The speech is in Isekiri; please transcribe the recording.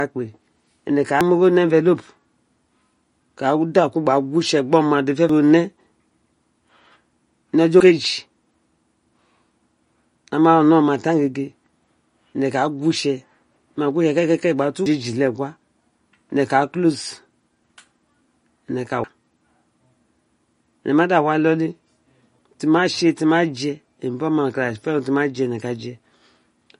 kpe ní énè ka mí́ énvelop ka da kan gba gu wo itse gbí oma bí ireye dede o né ni ojo okeji ní ọnọrọn ma tan gége énè ka gu wo itse énè ma guwo itse kekela gba to ughọlo eji-le-gua ene ka mo ma da wa ni kolí tí ma tse temi wa jé bí ọma kada fé